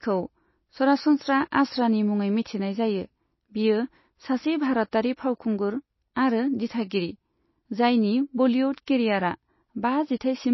सरासनस्रा आसरानी मुङै मिथिनाय जायो, बियो सासे भारतारि फावखुंगुर आरो दिथागिरि, जायनि बलिउद केरियारा बा जिथाइसिम